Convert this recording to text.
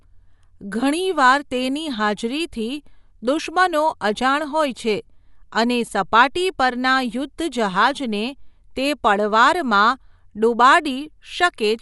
ઘણીવાર તેની હાજરીથી, દુશ્મનો અજાણ હોય છે, અને સપાટી પરના યુદ્ધ જહાજને, તે પળવારમાં ડૂબાડી શકે